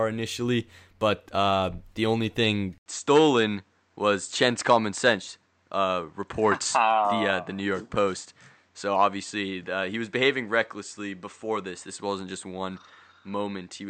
initially, but uh, the only thing stolen was Chen's common sense. Uh, reports the uh, the New York Post. So obviously, uh, he was behaving recklessly before this. This wasn't just one moment. He